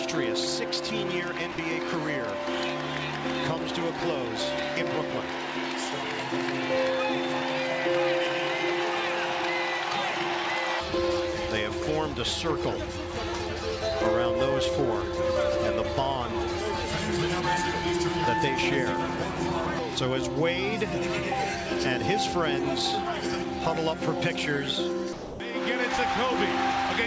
16-year NBA career comes to a close in Brooklyn. They have formed a circle around those four and the bond that they share. So as Wade and his friends huddle up for pictures. They get it to Kobe. Again,